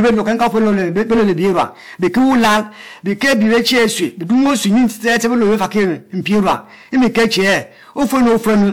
be ya kan kan beffour be jo le be ruan beke wulal bike abi bechi asue bidang che e ofuenu fuenu